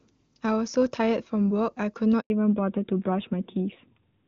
I was so tired from work I could not even bother to brush my teeth